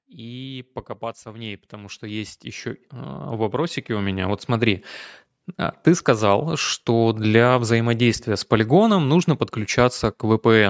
и покопаться в ней, потому что есть еще а, вопросики у меня. Вот смотри, а, ты сказал, что для взаимодействия с полигоном нужно подключаться к VPN,